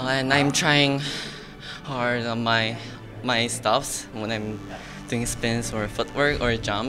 and I'm trying hard on my my stuffs when I'm doing spins or footwork or jumps,